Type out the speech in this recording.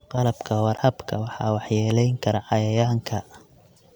Qalabka waraabka waxaa waxyeeleyn kara cayayaanka.